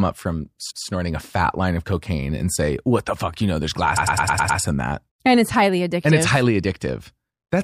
up from snorting a fat line of cocaine and say, What the fuck? You know, there's glass in that. And it's highly addictive. And it's highly addictive. That's